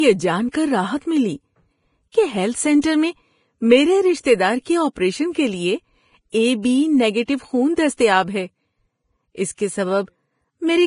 یہ جان کر راحت ملی کہ ہیلتھ سنٹر میں میرے رشتے دار کے آپریشن کے لیے اے بی نگیٹو خون دستیاب ہے۔ اس کے سبب میرے